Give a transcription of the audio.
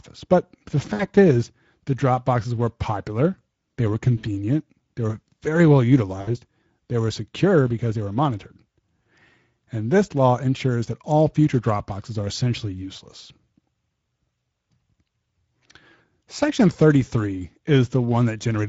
office. But the fact is, the drop boxes were popular, they were convenient, they were very well utilized, they were secure because they were monitored. And this law ensures that all future drop boxes are essentially useless. Section 33 is the one that generated